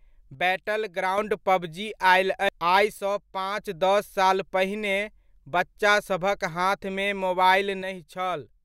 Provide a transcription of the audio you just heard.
बैटल ground PUBG आयल आइसँ पाँच दस साल पहिने बच्चासभक हाथमे मोबाइल नहि छल।